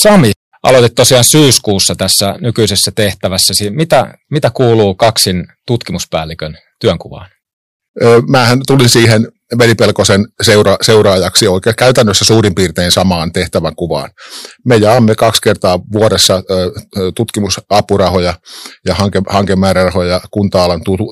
Sami, aloitit tosiaan syyskuussa tässä nykyisessä tehtävässäsi. Mitä, mitä kuuluu kaksin tutkimuspäällikön työnkuvaan? Mähän tulin siihen Velipelkosen seura- seuraajaksi oikein käytännössä suurin piirtein samaan tehtävän kuvaan. Me jaamme kaksi kertaa vuodessa ö, tutkimusapurahoja ja hanke- hankemäärärahoja kunta-alan tu-